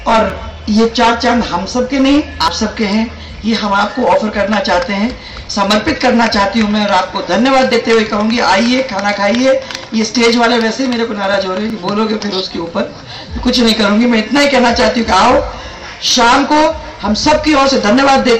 और ये चार चांद हम सब के नहीं आप सबके हैं ये हम आपको ऑफर करना चाहते हैं समर्पित करना चाहती हूँ मैं और आपको धन्यवाद देते हुए कहूँगी आइए खाना खाइए ये स्टेज वाले वैसे मेरे को नाराज हो रहे हैं कि बोलोगे फिर उसके ऊपर कुछ नहीं करूँगी मैं इतना ही कहना चाहती हूँ कि आओ शाम को हम सब की ओर से धन्यवाद देते